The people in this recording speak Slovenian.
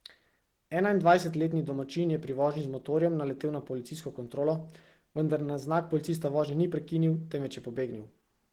Enaindvajsetletni domačin je pri vožnji z motorjem naletel na policijsko kontrolo, vendar na znak policista vožnje ni prekinil, temveč je pobegnil.